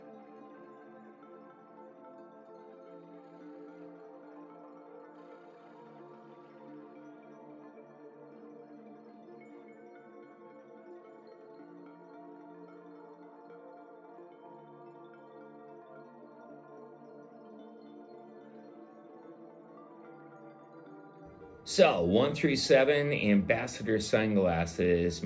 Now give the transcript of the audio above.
So, 137 Ambassador Sunglasses.